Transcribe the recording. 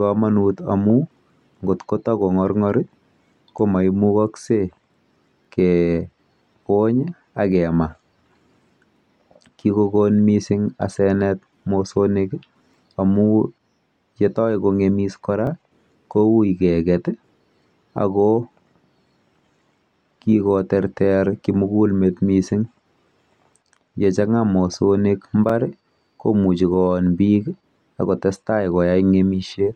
komonut amu ngot kotakong'orng'or ko memukoksei kebony akema. Kikokon asenet mising mosonik amu yetoi kong'emis kora koui keket ako kikoterter kimugulmet mising, yechang'a mosonik mbar, komuchi koon biik akotestai koyai ng'emishet.